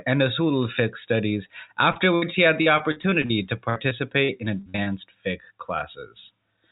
and usul fiqh studies, after which he had the opportunity to participate in advanced fiqh classes.